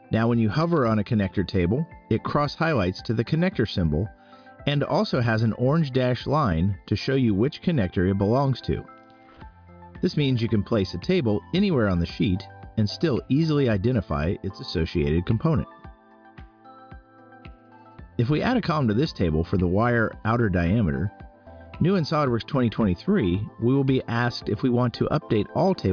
Now when you hover on a connector table, it cross-highlights to the connector symbol and also has an orange dashed line to show you which connector it belongs to. This means you can place a table anywhere on the sheet and still easily identify its associated component. If we add a column to this table for the wire outer diameter, new in SOLIDWORKS 2023, we will be asked if we want to update all tables